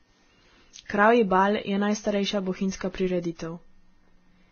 Kravji bal je najstarejša bohinjska prireditev.